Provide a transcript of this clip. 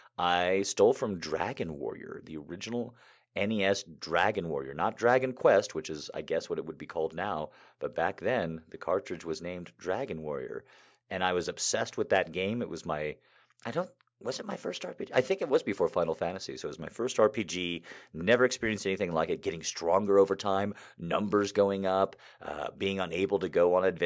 I stole from Dragon Warrior, the original NES Dragon Warrior, not Dragon Quest, which is, I guess, what it would be called now. But back then, the cartridge was named Dragon Warrior. And I was obsessed with that game. It was my, I don't was it my first RPG? I think it was before Final Fantasy. So it was my first RPG. Never experienced anything like it. Getting stronger over time, numbers going up, uh, being unable to go on